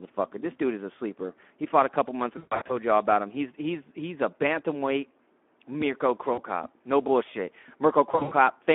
motherfucker. This dude is a sleeper. He fought a couple months ago. I told y'all about him. He's he's he's a bantamweight Mirko Cro Cop. No bullshit. Mirko Cro Cop